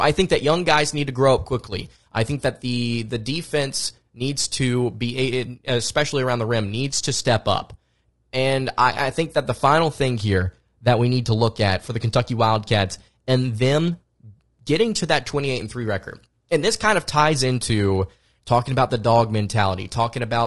I think that young guys need to grow up quickly. I think that the the defense needs to be, especially around the rim, needs to step up. And I, I think that the final thing here that we need to look at for the Kentucky Wildcats and them getting to that 28 and 3 record. And this kind of ties into talking about the dog mentality, talking about